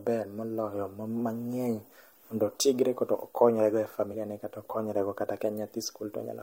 maber moloyo mangeny mondo otiegre koda okonyre go e familia ne kata okonyre go kata ka en nyathi skul tonyalo